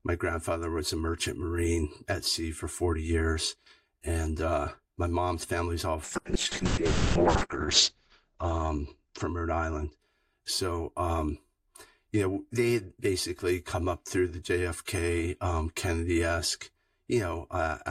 my grandfather was a merchant marine at sea for 40 years, and uh, my mom's family's all French Canadian mill workers um, from Rhode Island. So, um, you know, they had basically come up through the JFK um, Kennedy esque, you know, uh,